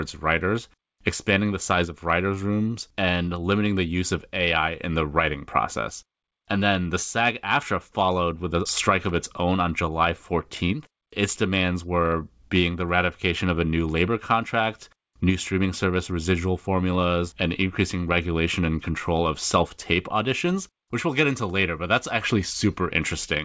its writers, expanding the size of writers' rooms, and limiting the use of AI in the writing process. And then the SAG AFTRA followed with a strike of its own on July 14th. Its demands were being the ratification of a new labor contract, new streaming service residual formulas, and increasing regulation and control of self tape auditions, which we'll get into later, but that's actually super interesting.